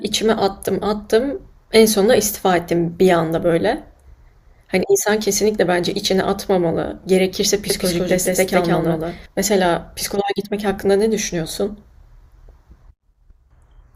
içime attım attım. En sonunda istifa ettim bir anda böyle. Hani insan kesinlikle bence içine atmamalı. Gerekirse psikolojik destek almalı. Mesela psikoloğa gitmek hakkında ne düşünüyorsun?